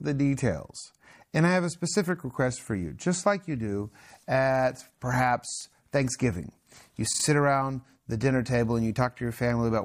the details. And I have a specific request for you, just like you do at perhaps Thanksgiving. You sit around the dinner table and you talk to your family about